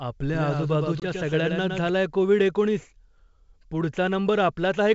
आपल्या आजूबाजूच्या सगळ्यांनाच झालाय कोविड एकोणीस, पुढचा नंबर आपलाच आहे